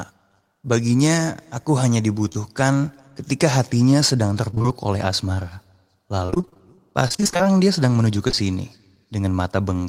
Baginya, aku hanya dibutuhkan ketika hatinya sedang terburuk oleh asmara. Lalu, pasti sekarang dia sedang menuju ke sini dengan mata bengkak